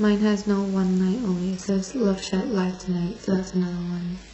mine has no one line oh it says love shack live tonight so that's another one